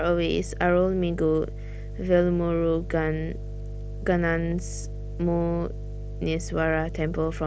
away IS Arulmigu Velmurugan Gnanamuneeswarar Temple from